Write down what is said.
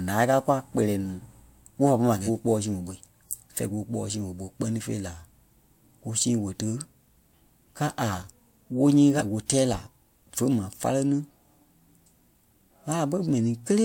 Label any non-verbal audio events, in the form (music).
láa káa kûa kpɛlɛɛ nuu (unintelligible) a gɛɛ kúkpɔɔi sîi woo ɓo. Fɛ̂ɛ kúkpɔɔi sîi woo ɓo kpɛ́ni la kú sii woo tí ká a wóo nyii e kú tɛɛ la fé maa fáleŋ ni. Ɣâla ɓé mɛnii kélee